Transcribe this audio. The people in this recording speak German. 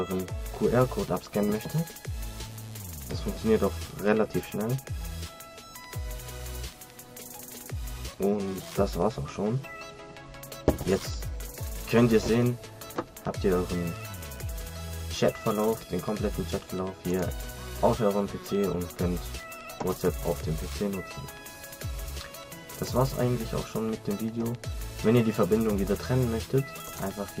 euren QR-Code abscannen möchte. Das funktioniert auch relativ schnell. Und das war's auch schon. Jetzt könnt ihr sehen, habt ihr euren Chatverlauf, den kompletten Chatverlauf hier auf eurem PC und könnt WhatsApp auf dem PC nutzen. Das war's eigentlich auch schon mit dem Video. Wenn ihr die Verbindung wieder trennen möchtet, einfach